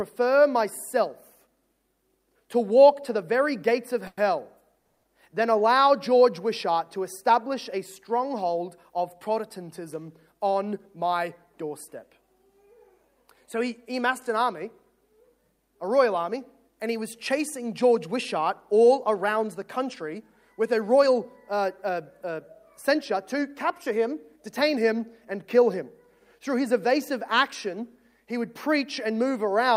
prefer myself to walk to the very gates of hell than allow George Wishart to establish a stronghold of Protestantism on my doorstep. So he, he amassed an army, a royal army, and he was chasing George Wishart all around the country with a royal uh, uh, uh, censure to capture him, detain him, and kill him. Through his evasive action, he would preach and move around,